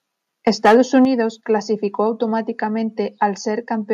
Estados Unidos clasificó automáticamente al ser campeón